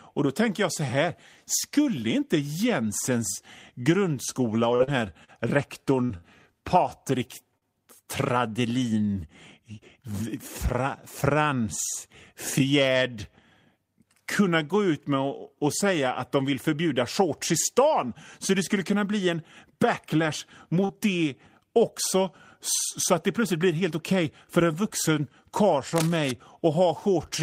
Och då tänker jag så här, skulle inte Jensens grundskola och den här rektorn Patrik Tradelin, Fra, Frans Fjärd kunna gå ut med och, säga att de vill förbjuda shorts i stan. Så det skulle kunna bli en backlash mot det också så att det plötsligt blir helt okej okay för en vuxen kar som mig och ha shorts